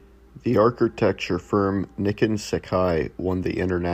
The architecture firm Nikken Sekkei won the international